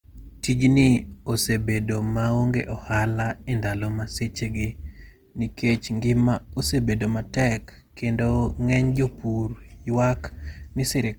Tijni osebedo maonge ohala e ndalo ma sechegi nikech ngima osebedo matek. Kendo ng'eny jopur ywak ni